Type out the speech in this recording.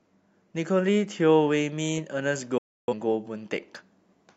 Nicolette Teo Wei Min Ernest Goh Goh Boon Teck